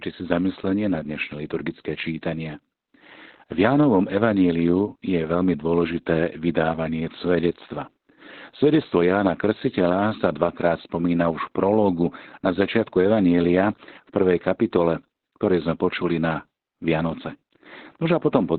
si zamyslenie na dnešné liturgické čítanie. V Jánovom evaníliu je veľmi dôležité vydávanie svedectva. Svedectvo Jána Krstiteľa sa dvakrát spomína už v prologu na začiatku evanília v prvej kapitole, ktorý sme počuli na Vianoce. Nož a potom